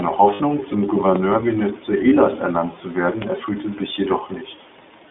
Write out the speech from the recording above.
Hoffnung, zum Gouverneur Venezuelas ernannt zu werden, erfüllte sich jedoch nicht.